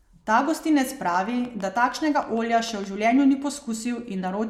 Ta gostinec pravi, da takšnega olja še v življenju ni poskusil in naroči